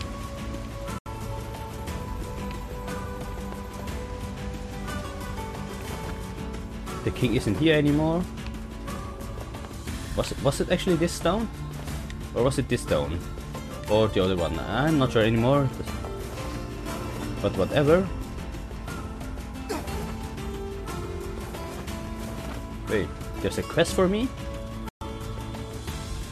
The king isn't here anymore. Was it, was it actually this stone? Or was it this stone? Or the other one? I'm not sure anymore. But whatever. Wait, there's a quest for me?